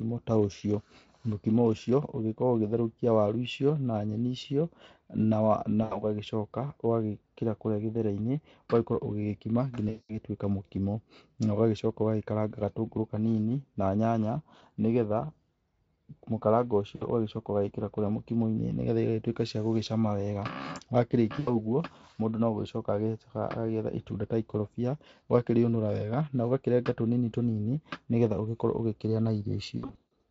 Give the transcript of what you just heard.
ta ũcio mũkimo ũcio ũkoragwo ũgĩtherũkia warũ icio na nyeni icio na na ũgagĩcoka ũgagĩkĩra kũrĩa gĩthere inĩ ũgagĩkorwo ũgĩkima ngĩna ĩgagĩtwĩka mũkimo na ũgagĩcoka ũgagĩkaranga gatũngũrũ kanini na nyanya nĩgetha mũkarango ũcio ũgakĩra kũrĩa mũkimo inĩ nĩgathe igagĩtwĩka cia gũgĩcama wega wakĩrĩkia ũguo mũndũ no gũgĩcoka agĩcokaga agagĩetha itũnda ta ikoroibia ũgakĩrĩũnũra wega na ũgakĩrenga tũnini tũnini nĩgetha ũgĩkorwo ũgĩkĩrĩa na irio icio.